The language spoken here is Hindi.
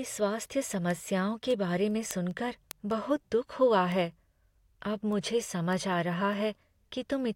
स्वास्थ्य समस्याओं के बारे में सुनकर बहुत दुख हुआ है। अब मुझे समझ आ रहा है कि तुम